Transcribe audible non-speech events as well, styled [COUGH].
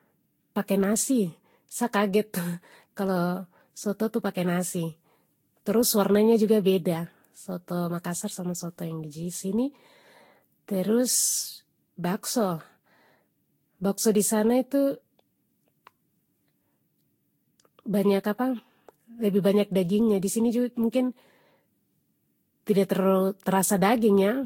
pake nasi, sa kaget kalo soto itu pake nasi, terus warnanya juga beda soto makassar sama soto yang disini, terus, bakso, bakso disana itu. Banyak [HESITATION] lebih banyak dagingnya disini juga mungkin, tida terlalu rasa daging ya,